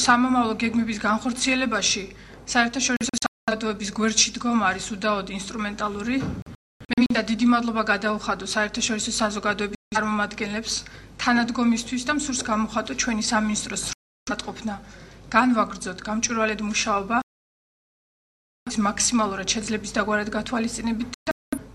სამომავლო გეგმების განხორციელებაში საერთაშორისო საზოგადოების გვერდში დგომა არის უდაოდ ინსტრუმენტალური მე მინდა დიდი მადლობა გადაუხადო საერთაშორისო საზოგადოების წარმომადგენლებს თანადგომისთვის და მსურს გამოხატო ჩვენი სამინისტროს მზადყოფნა განვაგრძოთ გამჭვირვალედ მუშაობა მაქსიმალურად შეძლების დაგვარად გათვალისწინებით და